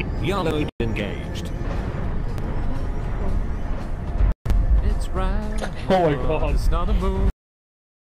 Yellow engage. Oh my god. It's not a moon.